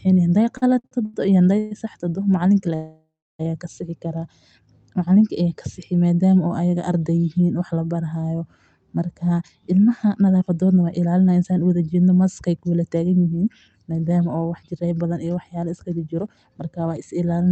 macalinka ayaa kajawabi ilmaha nadafadooda ayeey ilalini hayaan madama uu cudur jiro waa